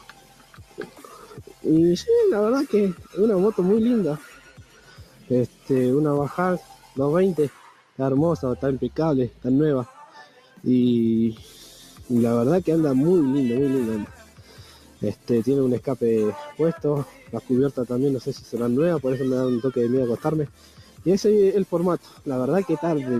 Y la verdad que una moto muy linda. Este, una Bajar 220. hermosa, está impecable, tan nueva. Y, y la verdad que anda muy lindo, muy lindo. Este, tiene un escape puesto, las cubiertas también no sé si será nuevas, por eso me da un toque de miedo acostarme. Y ese es el formato. La verdad que tarde